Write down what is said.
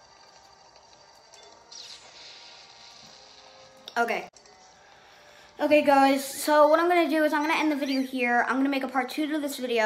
Okay. Okay, guys. So what I'm going to do is I'm going to end the video here. I'm going to make a part two to this video.